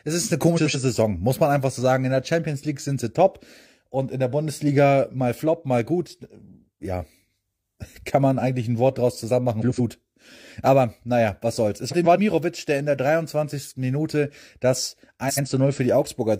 es ist eine komische Saison, muss man einfach so sagen. In der Champions League sind sie top. Und in der Bundesliga mal flop, mal gut. Ja, kann man eigentlich ein Wort draus zusammen machen, Flut. Aber naja, was soll's. Es war Demirovic, der in der 23. Minute das 1 zu 0 für die Augsburg